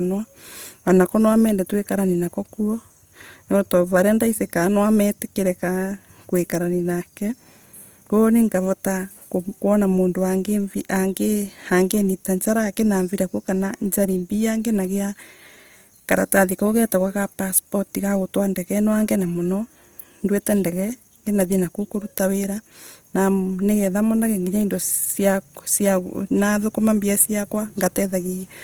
anako namende twikarage nako kuo no tavaria ndaici kana nametikire gwikarani nake. Koguo ningivota kwona mundu angirita njara akinamvira kuukana nginagia karatathi kau getagwa ka passport ga gutwa ndege namende muni, ndwite ndege nginathie nakuu kuruta wira, ningetha monage indo cia nathukuma mbia ciakwa ngatethagia